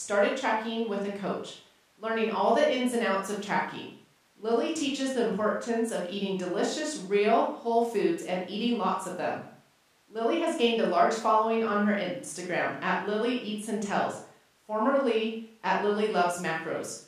started tracking with a coach learning all the ins and outs of tracking. Lillie teaches the importance of eating delicious, real, whole foods and eating lots of them. Lillie has gained a large following on her Instagram at Lillie Eats and Tells, formerly at Lillie Loves Macros,